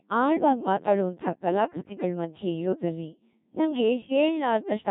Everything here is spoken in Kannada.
ಆಳವಾಗ್ ಮಾತಾಡೋಂಥ ಕಲಾಕೃತಿಗಳ್‌ ಮಧ್ಯೆ ಇರೋದ್ರಲ್ಲಿ ನಂಗೆ ಹೇಳ್ಲಾರದಷ್ಟ್‌